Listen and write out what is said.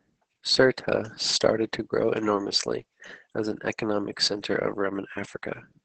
Cirta started to grow enormously as an economic center of Roman Africa.